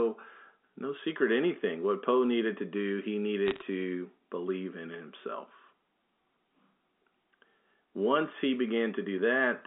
no secret anything. What Po needed to do, he needed to believe in himself. Once he began to do that,